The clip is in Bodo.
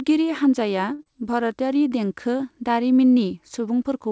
हानजाया भर'तयारी देंखो दारिमिननि सुबुंफोरखौबो